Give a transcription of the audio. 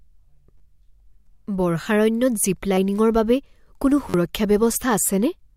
বৰ্ষাৰণ্যত zip লাইনিংৰ বাবে কোনো সুৰক্ষা ব্যৱস্থা আছেনে?